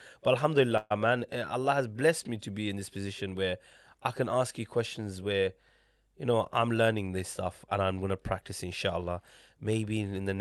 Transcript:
But alhamdulillah, man, eh, Allah has blessed me to be in this position where I can ask you questions where, you know, I'm learning this stuff and I'm gonna practice, inshallah. Maybe in the